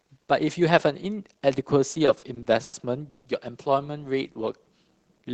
but if you have an inadequacy of investment your unemployment were